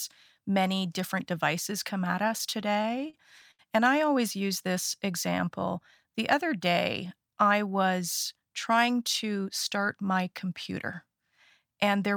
many different devices come at us today. And I always use this example. The other day, I was trying to start my computer, and there